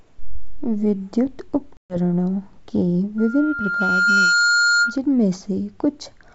विद्युत उपकरणों के विभिन्न प्रकार निज, जिनमें से कुछ